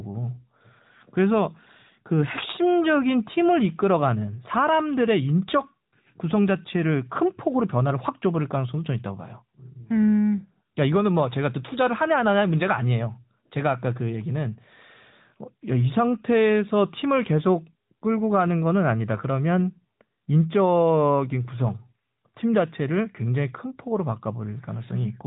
된다고. 그래서 그 핵심적인 팀을 이끌어가는 사람들의 인적 구성 자체를 큰 폭으로 변화를 확 줘버릴 가능성도 좀 있다고 봐요. 음. 그 이거는 뭐 제가 또 투자를 하냐 안 하냐의 문제가 아니에요. 제가 아까 그 얘기는 어, 야, 이 상태에서 팀을 계속 끌고 가는 거는 아니다. 그러면 인적인 구성, 팀 자체를 굉장히 큰 폭으로 바꿔버릴 가능성이 있고.